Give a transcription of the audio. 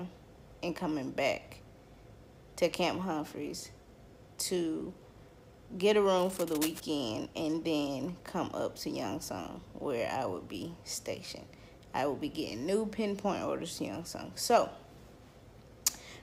and coming back to Camp Humphreys to get a room for the weekend and then come up to Yongsan where I would be stationed. I will be getting new pinpoint orders to Yongsan. So,